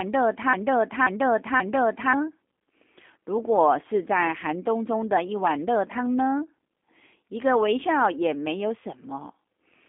呢？如果是在寒冬中的一碗热汤呢？一个微笑也没有什么，